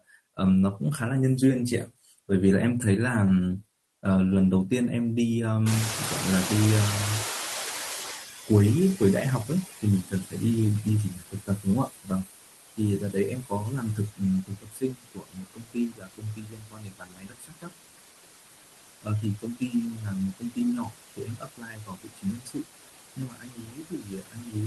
ờm, nó cũng khá là nhân duyên chị ạ bởi vì là em thấy là ừm, ờ, lần đầu tiên em đi ờm, gọi là đi ờ, cuối cuối đại học ấy thì mình cần phải đi đi gì nhỉ thực tập đúng không ạ vâng thì đợt đấy em có làm thực ừ, thực tập sinh của một công ty là công ty liên quan đến bán máy đọc sách á ờ, thì công ty là một công ty nhỏ thì em apply vào vị trí nhân sự nhưng mà anh ý thì anh ý